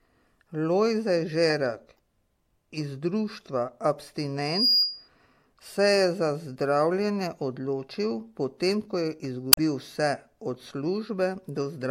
Lojze Žerak iz društva Abstinent se je za zdravljenje odločil, potem ko je izgubil vse od službe do